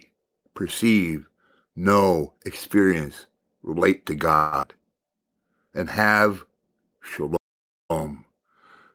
perceive, know, experience, relate to God, and have shalom,